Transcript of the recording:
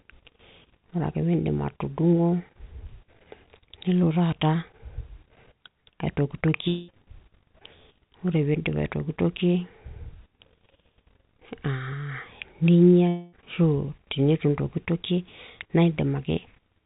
ore ake pindip atudungo nilo tata aitokitoki, ore pindip aitokitokie, aaa ninyia, ashu tenetu intokitokie na indim ake